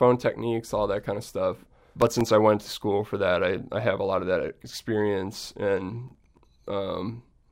techniques, all that kind of stuff. But since I went to school for that, I, I have a lot of that experience and um,